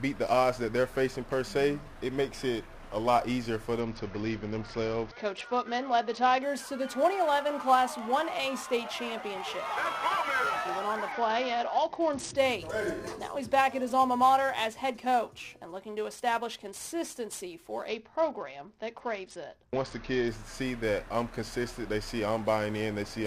beat the odds that they're facing per se, it makes it a lot easier for them to believe in themselves. Coach Footman led the Tigers to the 2011 Class 1A state championship. He went on to play at Alcorn State. Now he's back at his alma mater as head coach and looking to establish consistency for a program that craves it. Once the kids see that I'm consistent, they see I'm buying in, they see